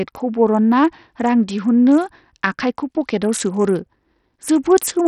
वालेटखौ बरनना रां दिहुननो आखाइखौ पकेटाव सोहरो। जोबोद सोमो